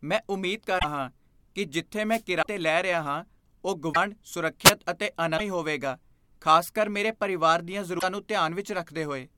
ਮੈਂ ਉਮੀਦ ਕਰ ਹਾਂ ਕਿ ਜਿੱਥੇ ਮੈਂ ਕਿਰਾਏ 'ਤੇ ਲੈ ਰਿਹਾ ਹਾਂ ਉਹ ਗੁਆਂਢ, ਸੁਰੱਖਿਅਤ ਅਤੇ ਆਨੰਦਮਈ ਹੋਵੇਗਾ, ਖ਼ਾਸਕਰ ਮੇਰੇ ਪਰਿਵਾਰ ਦੀਆਂ ਜ਼ਰੂਰਤਾਂ ਨੂੰ ਧਿਆਨ ਵਿੱਚ ਰੱਖਦੇ ਹੋਏ।